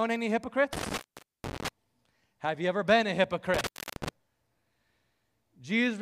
known any hypocrites? Have you ever been a hypocrite? Jesus